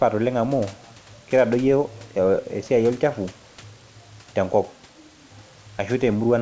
oleng amu kitadoyio esiai olchafu tenkop ashu temurwa